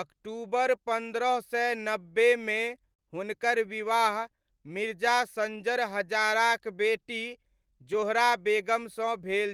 अक्टूबर पन्द्रह सय नब्बेमे हुनकर विवाह मिर्जा सञ्जर हजाराक बेटी ज़ोहरा बेगमसँ भेल